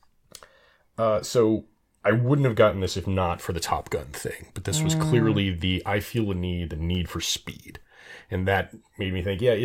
Uh, so I wouldn't have gotten this if not for the Top Gun thing, but this was mm. clearly the I feel a need, the need for speed. And that made me think, yeah, is